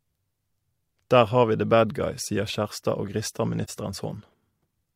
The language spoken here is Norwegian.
- Der har vi the bad guy, sier Kjærstad og rister ministerens hånd.